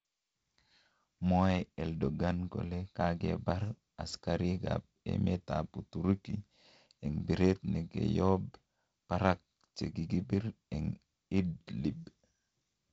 Mwoe Eldogan kole kagebar asigarik ab emetab Uturuki en biret negoyob barak chegigibir en Idlib.